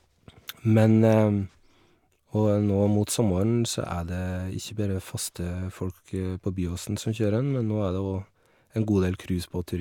men Og nå mot sommeren så er det ikke bare faste folk på Byåsen som kjører den, men nå er det òg en god del cruisebåtturister